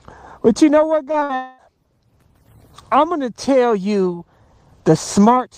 But you know what, guys? I'm going to tell you the smart